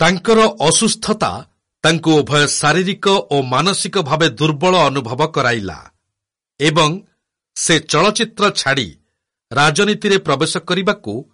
ତାଙ୍କର ଅସୁସ୍ଥତା ତାଙ୍କୁ ଉଭୟ ଶାରୀରିକ ଓ ମାନସିକ ଭାବେ ଦୁର୍ବଳ ଅନୁଭବ କରାଇଲା ଏବଂ ସେ ଚଳଚ୍ଚିତ୍ର ଛାଡ଼ି ରାଜନୀତିରେ ପ୍ରବେଶ କରିବାକୁ